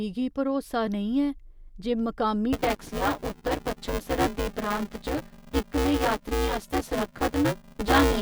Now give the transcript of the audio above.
मिगी भरोसा नेईं ऐ जे मकामी टैक्सियां उत्तर पच्छम सरहद्दी प्रांत च इक्कले यात्रियें आस्तै सुरक्खत न जां